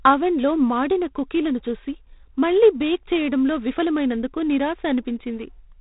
అవన్ లో మాడిన కుకీలను చూసి, మళ్ళీ బేక్ చేయడంలో విఫలమైనందుకు నిరాశ అనిపించింది.